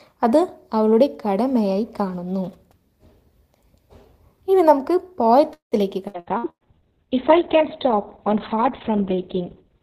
അത് അവളുടെ കടമയായി കാണുന്നു ഇനി നമുക്ക് പോയത്തിലേക്ക് കിടക്കാം if I can stop one heart from breaking